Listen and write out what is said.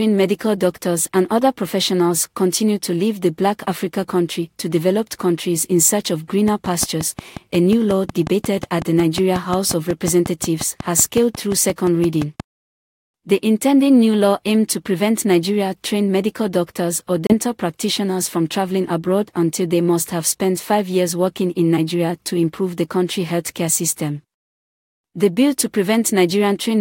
trained medical doctors and other professionals continue to leave the Black Africa country to developed countries in search of greener pastures, a new law debated at the Nigeria House of Representatives has scaled through second reading. The intending new law aimed to prevent Nigeria trained medical doctors or dental practitioners from traveling abroad until they must have spent five years working in Nigeria to improve the country healthcare system. The bill to prevent Nigerian trained